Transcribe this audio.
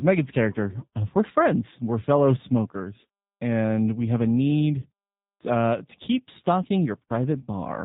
Megan's character. Uh, we're friends. We're fellow smokers, and we have a need uh, to keep stocking your private bar